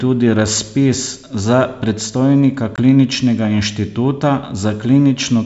tudi razpis za predstojnika kliničnega inštituta za klinično